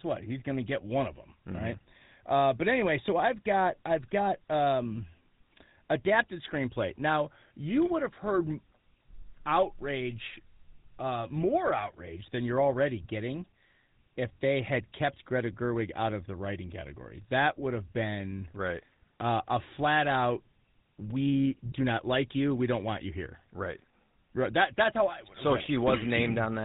what? He's going to get one of them, mm-hmm. right? Uh, but anyway, so I've got I've got um, adapted screenplay. Now you would have heard outrage, uh, more outrage than you're already getting, if they had kept Greta Gerwig out of the writing category. That would have been right uh, a flat out. We do not like you. We don't want you here. Right. Right. That that's how I So she was named on